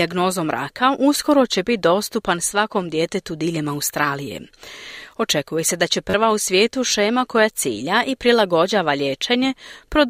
dijagnozom raka uskoro će biti dostupan svakom djetetu diljem Australije. Očekuje se da će prva u svijetu šema koja cilja i prilagođava liječenje